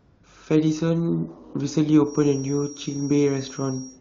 Fidencio recently opened A New Chigenabe Restaurant